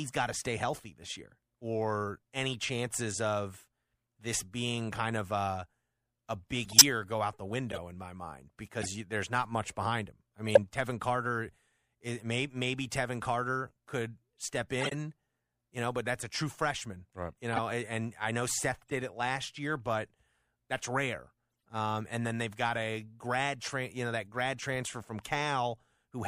got to stay healthy this year or any chances of this being kind of a a big year go out the window in my mind because you, there's not much behind him. I mean, Tevin Carter it may, maybe Tevin Carter could step in, you know, but that's a true freshman, right. you know. And I know Seth did it last year, but that's rare. Um, and then they've got a grad, tra- you know, that grad transfer from Cal who